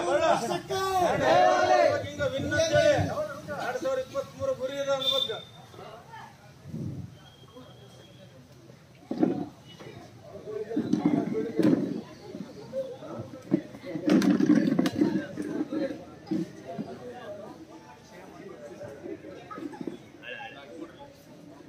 ಸಾವಿರದ ಇಪ್ಪತ್ತ್ ಮೂರು ಗುರಿ ಇರೋ ಬಗ್ಗೆ